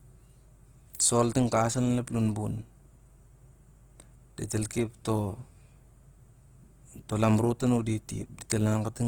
sol ting kawas an lon ep lon bun. Dit el kep to lamrut anun dit i dit el an kating